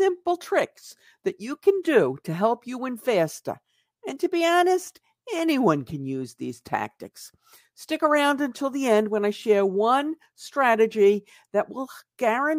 simple tricks that you can do to help you win faster. And to be honest, Anyone can use these tactics. Stick around until the end when I share one strategy that will